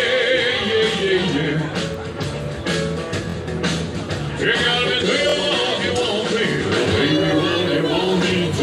yeah, yeah, yeah. You got